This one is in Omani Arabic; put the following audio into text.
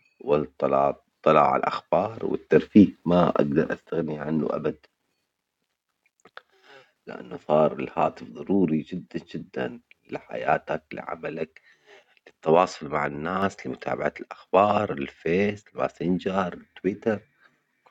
والإطلاع على الأخبار والترفيه، ما أجدر أستغني عنه أبدأ لإنه صار الهاتف ضروري جدًا جدًا لحياتك لعملك للتواصل مع الناس لمتابعة الأخبار للفيس للماسنجر،